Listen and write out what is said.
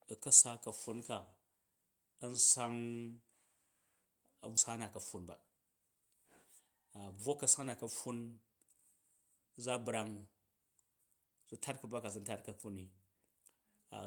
u̱ ka̱sa ka̱pffun ka a̱n sang ka̱sa na ka̱pffun ba bvwo ka̱sa na ka̱pffun za brang zu tat ka̱bvwa ka zu ntat ka̱pffun ni,